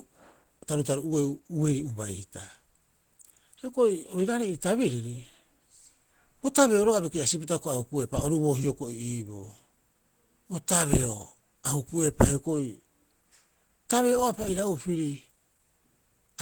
tarutaru'ueu uei ubai hita. Hioko'i oiraarei ii tabiriri, bo tabeo rogaa biki'asipita a hukuepa oruboo hioko'i iiboo. Bo tabeo a hukuepa hioko'i, tabeo'aapa irau piri,